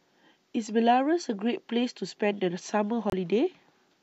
IS Belarus A Great Place to spend The Summer Holiday